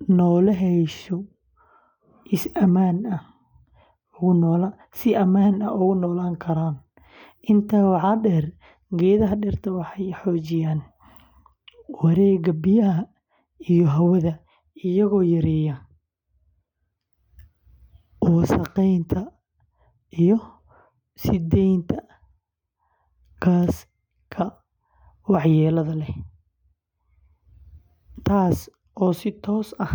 nooleyaashu si ammaan ah ugu noolaan karaan. Intaa waxaa dheer, geedaha dirtu waxay xoojiyaan wareegga biyaha iyo hawada iyagoo yareeya wasakheynta iyo sii daynta gaasaska waxyeellada leh, taas oo si toos ah.